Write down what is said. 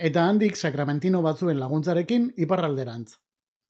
eta handik, sakramentino batzuen laguntzarekin, Iparralderantz.